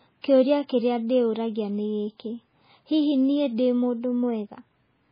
Kĩũria kĩrĩa ndĩyũragia nĩ gĩkĩ - hihi niĩ ndĩ mũndũ mwega?